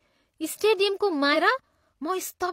स्टेडियमको देखेर म स्तब्ध